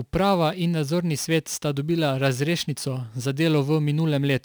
Uprava in nadzorni svet sta dobila razrešnico za delo v minulem